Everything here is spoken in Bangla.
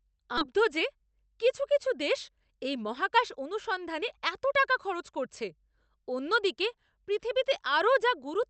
ক্ষুব্ধ যে কিছু কিছু দেশ এই মহাকাশ অনুসন্ধানে এত টাকা খরচা করছে, অন্যদিকে পৃথিবীতে আরও যা